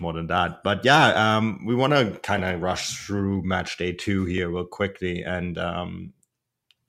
more than that. But yeah, um, we want to kind of rush through match day two here real quickly and um,